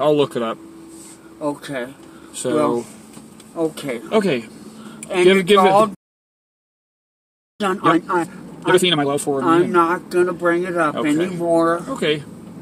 I'll look it up. Okay. So. Well, okay. Okay. And give, it's give all it, done. Yep. i I, give i Athena my love for me. I'm not gonna bring it up okay. anymore. Okay